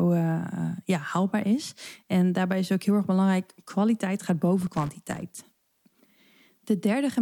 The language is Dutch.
ja, haalbaar is. En daarbij is ook heel erg belangrijk, kwaliteit gaat boven kwantiteit. De derde